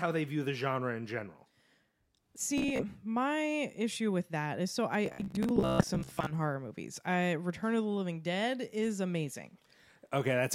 how they view the genre in general. See, my issue with that is so I, I do like some fun horror movies. I Return of the Living Dead is amazing. Okay, that's